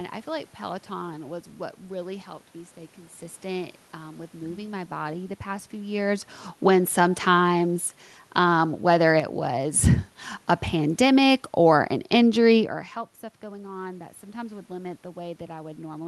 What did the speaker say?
I feel like Peloton was what really helped me stay consistent um, with moving my body the past few years when sometimes um, whether it was a pandemic or an injury or health stuff going on that sometimes would limit the way that I would normally